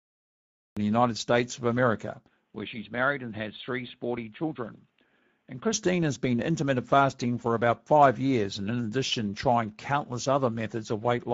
the United States of America, where she's married and has three sporty children. And Christine has been intermittent fasting for about five years, and in addition, trying countless other methods of weight